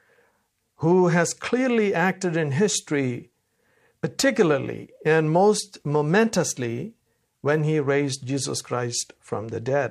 who has clearly acted in history, particularly and most momentously when he raised Jesus Christ from the dead.